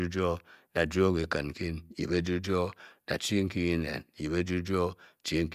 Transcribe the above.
jor tar jor ke kel nken yep aji jor ta chi nken yep ajiyor